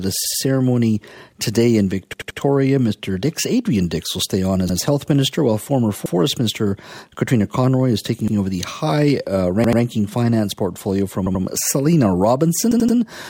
a ceremony today in Victoria. Mr. Dix, Adrian Dix, will stay on as health minister, while former forest minister Katrina Conroy is taking over the high uh, ranking finance portfolio from Selina Robinson,